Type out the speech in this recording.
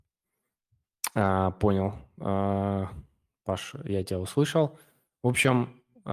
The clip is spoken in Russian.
А, понял. А, Паш, я тебя услышал. В общем,